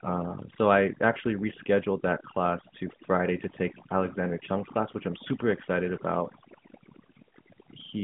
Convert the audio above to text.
uh, so I actually rescheduled that class to Friday to take Alexander Chung's class, which I'm super excited about. He